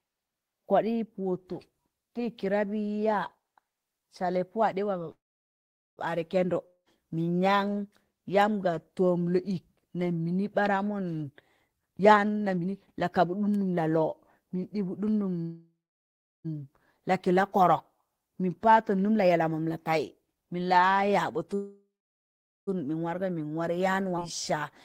kọdịị pụtụ tịd kịrabị yaa salị pụwadị wa de kẹnzọ mịn yan yamga tọm lọọ ịk nam mịnị ɓaramụm yaan nam mịnị la kabụḍụn nụm la lọọ mịn ɗịbụḍụn nụm lakịla kọrọk mịn patọn nụm laa yalamụm la taị mịn la yabatụn mịn wargọị mịn warẹ yaan saa